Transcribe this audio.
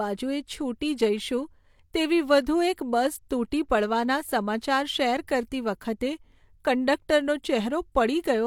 બાજુએ છૂટી જઈશું તેવી વધુ એક બસ તૂટી પડવાના સમાચાર શેર કરતી વખતે કંડક્ટરનો ચહેરો પડી ગયો